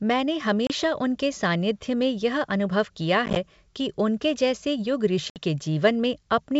मैंने हमेशा उनके सानिध्य में यह अनुभव किया है कि उनके जैसे युगऋषि के जीवन में अपने